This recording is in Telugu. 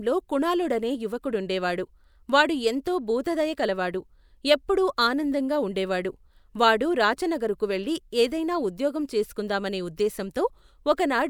కుణాళుడనే యువకుడుండేవాడు. వాడు ఎంతో భూత దయ కలవాడు, ఎప్పుడూ ఆనందంగా ఉండేవాడు. వాడు రాచనగరుకు వెళ్లి ఏదైనా ఉద్యోగం చేసుకుందామనే ఉద్దేశంతో ఒకనాడు